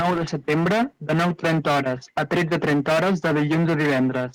nou de setembre, de nou trenta hores a tretze trenta hores de dilluns a divendres,